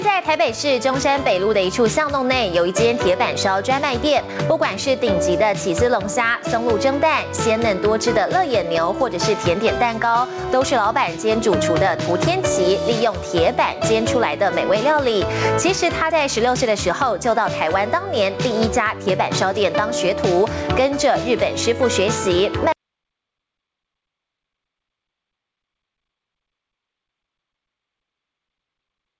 在台北市中山北路的一处巷弄内，有一间铁板烧专卖店。不管是顶级的起司龙虾、松露蒸蛋、鲜嫩多汁的乐眼牛，或者是甜点蛋糕，都是老板兼主厨的涂天琪利用铁板煎出来的美味料理。其实他在十六岁的时候就到台湾当年第一家铁板烧店当学徒，跟着日本师傅学习。